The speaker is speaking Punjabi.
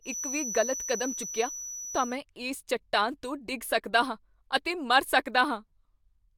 ਇੱਕ ਵੀ ਗ਼ਲਤ ਕਦਮ ਚੁੱਕੀਆ, ਤਾਂ ਮੈਂ ਇਸ ਚੱਟਾਨ ਤੋਂ ਡਿੱਗ ਸਕਦਾ ਹਾਂ ਅਤੇ ਮਰ ਸਕਦਾ ਹਾਂ।